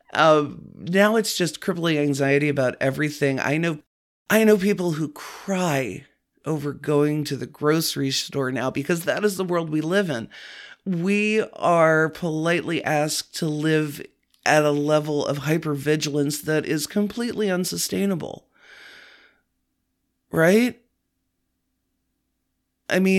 Uh, now it's just crippling anxiety about everything. I know, I know people who cry over going to the grocery store now because that is the world we live in. We are politely asked to live at a level of hypervigilance that is completely unsustainable. Right? I